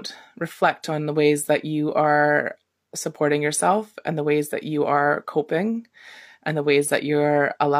reflect on the ways that you are supporting yourself and the ways that you are coping and the ways that you're